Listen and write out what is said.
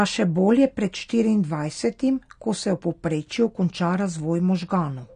še bolje pred štiriindvajsetim, ko se v povprečju konča razvoj možganov!